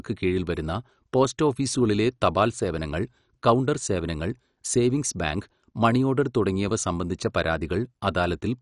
കീഴിൽ വരുന്ന പോസ്റ്റ് ഓഫീസുകളിലെ തപാൽ സേവനങ്ങൾ, കൗണ്ടർ സേവനങ്ങൾ, സേവിങ്സ് ബാങ്ക്, മണിയോഡർ തുടങ്ങിയവ സംബന്ധിച്ച പരാതികൾ അദാലത്തിൽ